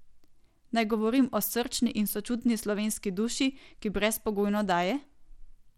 Naj govorim o srčni in sočutni slovenski duši, ki brezpogojno daje?